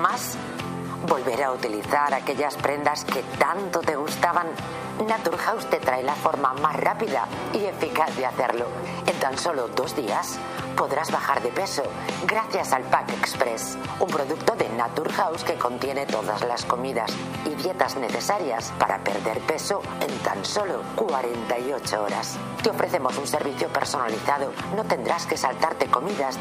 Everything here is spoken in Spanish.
más? volver a utilizar aquellas prendas que tanto te gustaban, Naturhaus te trae la forma más rápida y eficaz de hacerlo. En tan solo dos días podrás bajar de peso gracias al Pack Express, un producto de Naturhaus que contiene todas las comidas y dietas necesarias para perder peso en tan solo 48 horas. Te ofrecemos un servicio personalizado, no tendrás que saltarte comidas